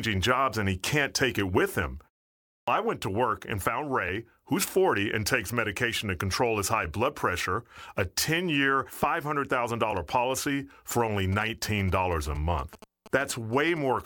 jobs and he can't take it with him. I went to work and found Ray, who's 40 and takes medication to control his high blood pressure, a 10 year, $500,000 policy for only $19 a month. That's way more